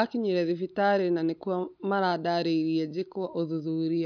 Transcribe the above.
Ndĩrakinyire thibitarĩ, na nikuo marandarire njĩkwo ũthuthuria